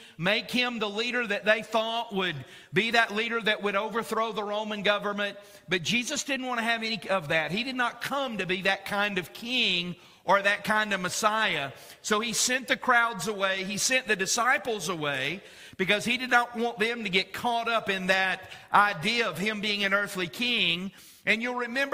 make him the leader that they thought would be that leader that would overthrow the Roman government. But Jesus didn't want to have any of that. He did not come to be that kind of king or that kind of Messiah. So he sent the crowds away, he sent the disciples away because he did not want them to get caught up in that idea of him being an earthly king. And you'll remember